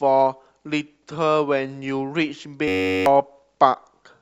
for Lettie when you reach Bayshore Park